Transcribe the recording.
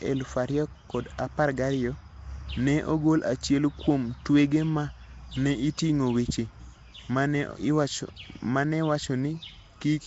2012, ne ogol achiel kuom twege ma ne oting'o weche ma ne wacho ni, "Kik